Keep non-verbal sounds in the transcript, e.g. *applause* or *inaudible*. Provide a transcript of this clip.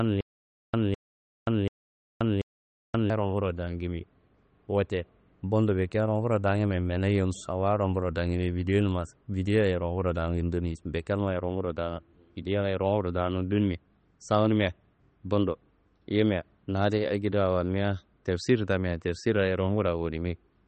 runguro dakimi. Wote, bundo bikeya ruwunguro dakimia, menun *hesitation* awa runguro dakimi vidiyonumma, vidiya ye runguro dangun dunuyi, bikenummayi ye runguro ta, vidiya ye runguro dangumu dunimi sawunumia, bundo yimia na adi akedo awonimia tapsir tamia, tapsirraye runguro awonimi.